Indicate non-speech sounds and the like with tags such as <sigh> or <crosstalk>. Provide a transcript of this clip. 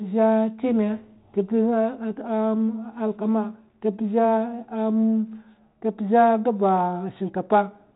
pzè tèma, ta pzè <hesitation> alakama, ta pzè <hesitation> gva shinkapa